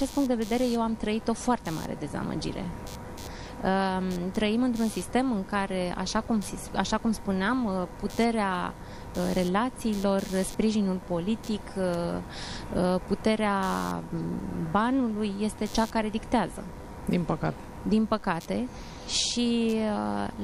punct de vedere eu am trăit o foarte mare dezamăgire. Uh, trăim într-un sistem în care, așa cum, așa cum spuneam, uh, puterea uh, relațiilor, sprijinul politic, uh, puterea mm, banului este cea care dictează. Din păcate din păcate, și, uh,